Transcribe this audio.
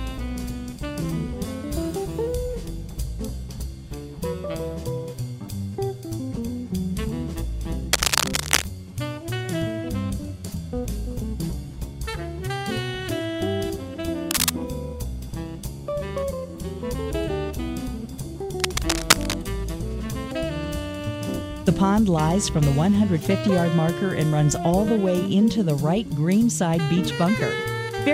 pond lies from the 150 yard marker and runs all the way into the right green side beach bunker.